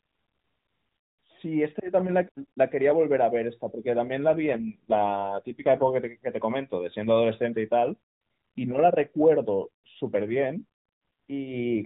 Sí, esta yo también la, la quería volver a ver esta, porque también la vi en la típica época que te, que te comento, de siendo adolescente y tal, y no la recuerdo súper bien, y